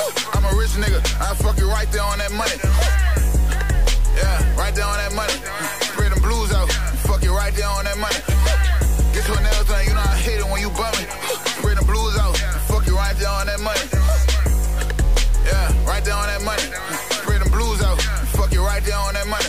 rich nigga. I fuck you right there on that money. Yeah, right there on that money. Spread them blues out. Fuck you right there on that money. Get your nails done, you know I hate it when you bumming. Spread them blues out. Fuck you right there on that money. Yeah, right there on that money. Spread them blues out. Fuck you right there on that money